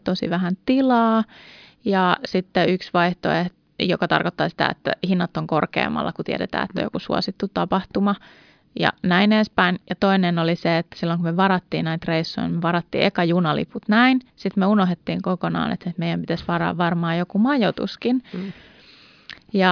tosi vähän tilaa. Ja sitten yksi vaihtoehto, joka tarkoittaa sitä, että hinnat on korkeammalla, kun tiedetään, että on mm. joku suosittu tapahtuma ja näin edespäin. Ja toinen oli se, että silloin kun me varattiin näitä reissuja, niin me varattiin eka junaliput näin. Sitten me unohdettiin kokonaan, että meidän pitäisi varaa varmaan joku majoituskin. Mm. Ja